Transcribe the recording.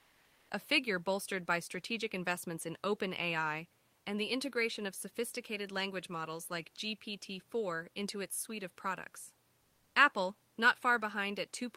a figure bolstered by strategic investments in OpenAI and the integration of sophisticated language models like GPT 4 into its suite of products. Apple, not far behind at